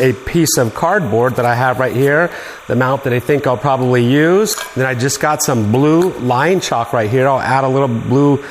a piece of cardboard that I have right here, the amount that I think I'll probably use. Then I just got some blue line chalk right here. I'll add a little blue